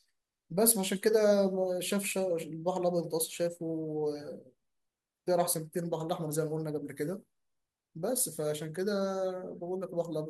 بس عشان كده شاف شا- البحر الأبيض المتوسط شايفه اختيار أحسن كتير من البحر الأحمر زي ما قلنا قبل كده بس فعشان كده بقول لك البحر الأبيض